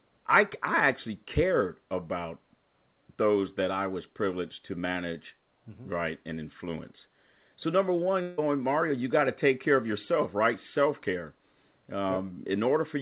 I, I actually cared about those that I was privileged to manage, mm-hmm. right, and influence. So, number one, going Mario, you got to take care of yourself, right? Self care. Um, in order for